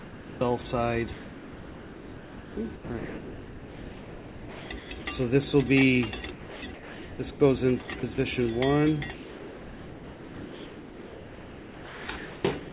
dull side. Ooh, there we go. So this will be, this goes in position one.